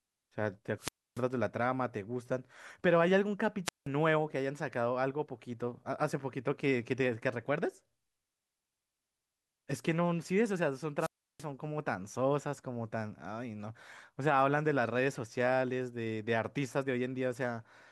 O sea, te, de la trama, te gustan. Pero ¿hay algún capítulo nuevo que hayan sacado algo poquito, a- hace poquito que, que te que recuerdes? Es que no, sí es, o sea, son son como tan sosas, como tan, ay, no. O sea, hablan de las redes sociales, de, de artistas de hoy en día, o sea,